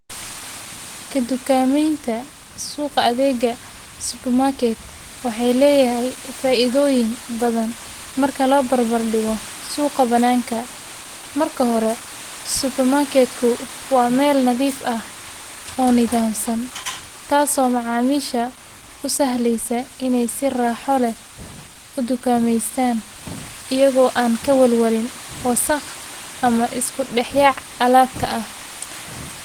Ka dukaamaynta suuqa adeegga supermarket waxay leedahay faa’iidooyin badan marka loo barbardhigo suuqa banaanka. Marka hore, supermarket-ku waa meel nadiif ah oo nidaamsan, taasoo macaamiisha u sahlaysa inay si raaxo leh u dukaameystaan iyagoo aan ka walwalin wasakh ama isku dhex yaac alaabta ah.